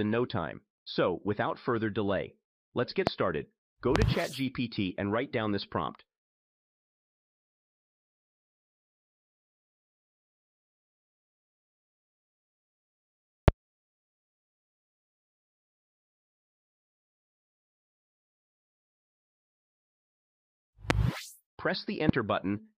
in no time. So, without further delay, let's get started. Go to ChatGPT and write down this prompt. Press the enter button